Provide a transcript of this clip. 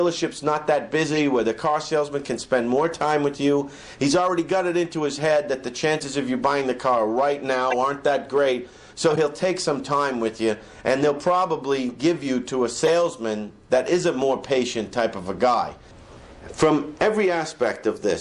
dealership's not that busy, where the car salesman can spend more time with you. He's already got it into his head that the chances of you buying the car right now aren't that great, so he'll take some time with you, and they'll probably give you to a salesman that is a more patient type of a guy. From every aspect of this,